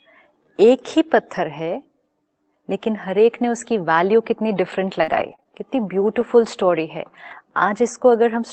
एक ही पत्थर है लेकिन हर एक ने उसकी वैल्यू कितनी डिफरेंट लगाई कितनी ब्यूटीफुल स्टोरी है आज इसको अगर हम